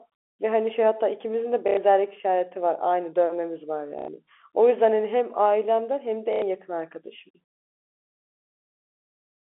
Ve hani şey hatta ikimizin de benzerlik işareti var. Aynı dövmemiz var yani. O yüzden hani hem ailemden hem de yakın arkadaşım.